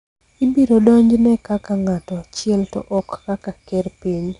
ibiro donjne kaka ng�ato achiel to ok kaka ker piny.